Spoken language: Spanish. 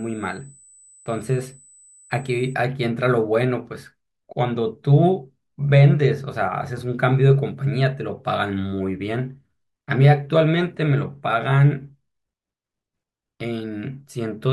muy mal. Entonces, aquí, aquí entra lo bueno, pues cuando tú vendes, o sea, haces un cambio de compañía, te lo pagan muy bien. A mí actualmente me lo pagan en